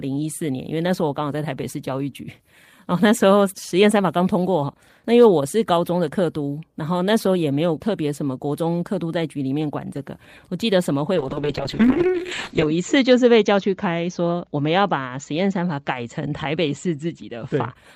零一四年，因为那时候我刚好在台北市教育局。哦，那时候实验三法刚通过，那因为我是高中的课都，然后那时候也没有特别什么国中课都在局里面管这个。我记得什么会我都被叫去开，有一次就是被叫去开，说我们要把实验三法改成台北市自己的法。